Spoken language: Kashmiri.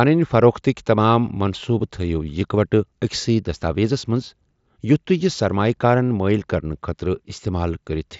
پَنٕنۍ فَروختٕکہِ تَمام منٛصوٗبہٕ تھایِو اِکہٕ وٹہٕ أکسٕے دستاویزس منٛز یُتھ تُہہِ یہِ سرمایہ كارن مٲیِل کرنہٕ خٲطرٕ اِستعمال کٔرِتھ